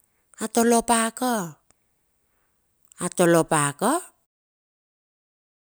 va tolopaka. A tolo paka a van guvai ono.